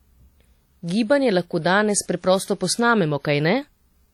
Gibanje lahko danes preprosto posnamemo, kajne?